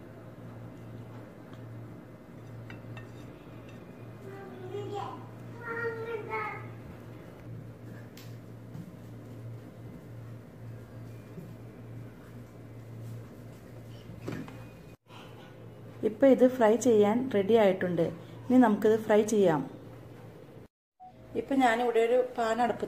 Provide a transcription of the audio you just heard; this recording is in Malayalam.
ഇപ്പോൾ ഇത് ഫ്രൈ ചെയ്യാൻ റെഡി ആയിട്ടുണ്ട് ഇനി നമുക്കിത് ഫ്രൈ ചെയ്യാം ഇപ്പം ഞാനിവിടെ ഒരു പാൻ അടുപ്പത്ത്